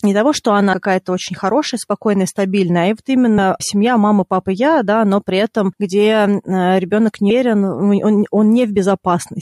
не того, что она какая-то очень хорошая, спокойная, стабильная, а вот именно семья мама, папа, я, да, но при этом, где э, ребенок не уверен, он, он не в безопасности.